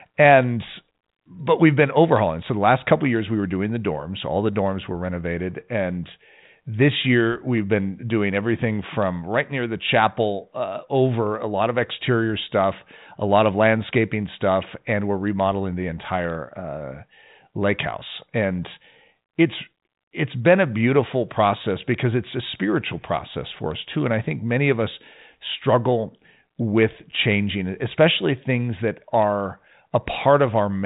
And but we've been overhauling. So the last couple years we were doing the dorms. All the dorms were renovated, and this year we've been doing everything from right near the chapel uh, over a lot of exterior stuff, a lot of landscaping stuff, and we're remodeling the entire uh, lake house. And it's it's been a beautiful process because it's a spiritual process for us too. And I think many of us struggle with changing, especially things that are a part of our